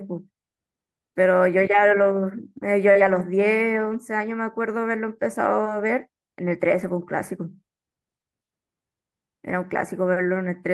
pues. Pero yo ya a los, eh, yo ya a los 10 11 años me acuerdo haberlo empezado a ver en el 13 fue un clásico. Era un clásico verlo en el